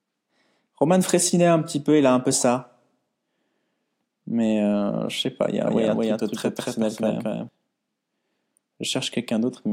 Roman Fressinet, un petit peu, il a un peu ça. Mais euh, je sais pas, il y a un truc de très personnel quand même. Je cherche quelqu'un d'autre,